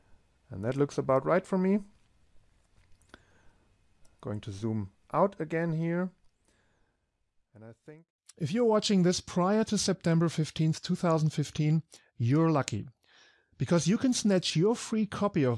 And that looks about right for me. Going to zoom out again here. And I think if you're watching this prior to September 15th, 2015, you're lucky because you can snatch your free copy of